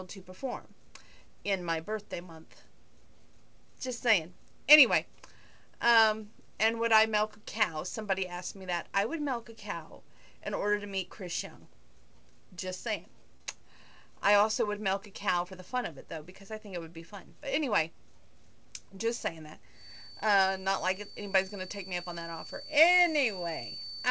to perform in my birthday month. Just saying. Anyway, um, and would I milk a cow? Somebody asked me that. I would milk a cow in order to meet Chris Young. Just saying. I also would milk a cow for the fun of it, though, because I think it would be fun. But anyway, just saying that. Uh, not like anybody's going to take me up on that offer. Anyway, um,